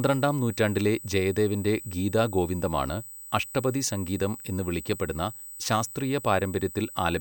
പന്ത്രണ്ടാം നൂറ്റാണ്ടിലെ ജയദേവൻ്റെ ഗീതഗോവിന്ദമാണ് അഷ്ടപദി സംഗീതം എന്ന് വിളിക്കപ്പെടുന്ന ശാസ്ത്രീയ പാരമ്പര്യത്തിൽ